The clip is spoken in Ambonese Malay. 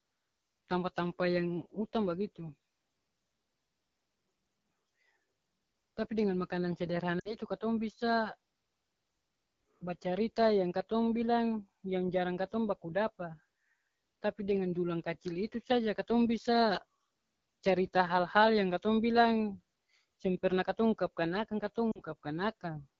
tampa-tampa yang utang bagitu. Tapi dengan makanang sederhana itu katong bisa bacarita yang katong bilang yang jarang katong baku dapa. Tapi dengan dulang kacil itu saja katong bisa carita hal-hal yang katong bilang seng pernah katong ungkapkan akang, katong ungkapkan akang.